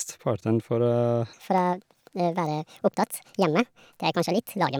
parten for å for å være opptatt, hjemme, det er kanskje litt lage